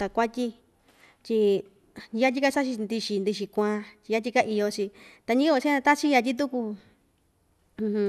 takuatyí tyi yatyi‑ka chachi‑chi ndɨxɨ ndɨxɨ kuan tyi yatyi‑ka iyo‑chi ta ñɨvɨ cha ñatachin yatyi tuku